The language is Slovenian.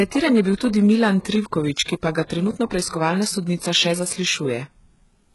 Aretiran je bil tudi Milan Trivković, ki pa ga trenutno preiskovalna sodnica še zaslišuje.